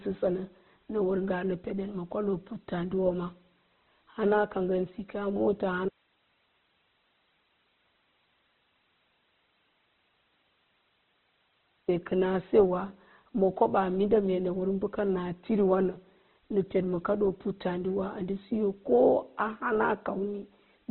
mbəsəsanə nən wər ngaa nə kwalam ma puttááɗiwa maawá, hana ka ngən sikaa moota baba kənaa sikiwa, ma koɓaa u mee nə wər bə kan kəna tiriwən, ndə siyo ko a hana kamai